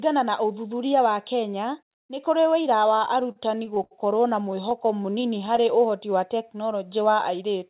na ũthuthuria wa Kenya , nĩ kũrĩ ũira wa arutani gũkorũo na mwĩhoko mũnini harĩ ũhoti wa tekinoronjĩ wa airĩtu.